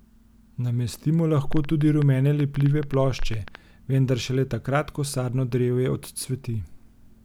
Namestimo lahko tudi rumene lepljive plošče, vendar šele takrat ko sadno drevje odcveti.